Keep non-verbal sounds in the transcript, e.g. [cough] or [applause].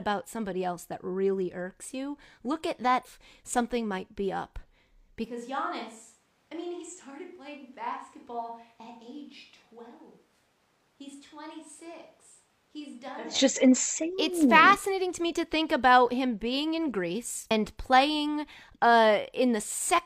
about somebody else that really irks you, look at that Something might be up. Because Giannis, I mean, he [laughs] started playing basketball at age 12. He's 26. He's done That's it. just insane. It's fascinating to me to think about him being in Greece and playing uh, in the